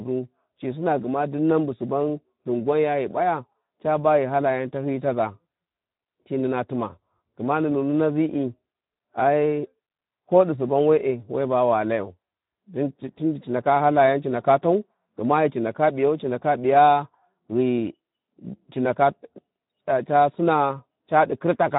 ci sina gma dinian bu suban uthin wan ya ghi paya caba ghi hala yan tahyiyi taza, ci nuna tuma gma nununi nazi'i, ai ko disuban we`e we ba wa layau- tin-ci, tun dici ndaka hala yan ci ndaka tau, gma ghici ndaka p'iyau ci ndaka p'iya ghici ndaka-ca sinaa cadi khirtaka